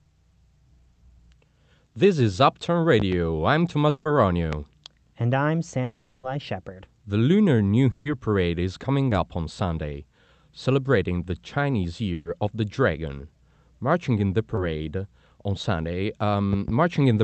This is Uptown Radio. I'm Tomas Baronio. And I'm Samuel Eli Shepard. The Lunar New Year Parade is coming up on Sunday celebrating the Chinese Year of the Dragon, marching in the parade on Sunday. Um, marching in the